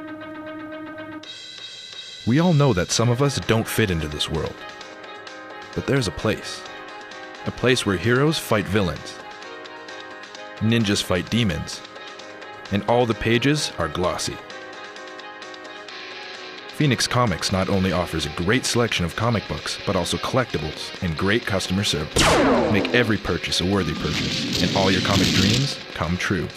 We all know that some of us don't fit into this world. But there's a place. A place where heroes fight villains, ninjas fight demons, and all the pages are glossy. Phoenix Comics not only offers a great selection of comic books, but also collectibles and great customer service. Make every purchase a worthy purchase, and all your comic dreams come true.